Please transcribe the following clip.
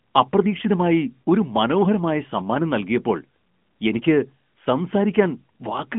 അപ്രതീക്ഷിതമായി ഒരു മനോഹരമായ സമ്മാനം നൽകിയപ്പോൾ എനിക്ക് സംസാരിക്കാൻ വാക്കുകൾ